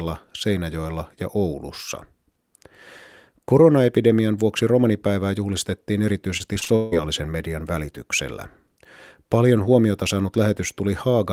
Seinäjoella ja Oulussa. Koronaepidemian vuoksi romanipäivää juhlistettiin erityisesti sosiaalisen median välityksellä. Paljon huomiota saanut lähetys tuli Haagan